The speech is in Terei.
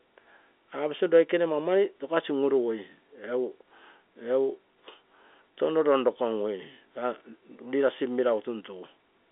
loikene maumani un-urugui, egu touno ronrokongui leadership meragu tuntugu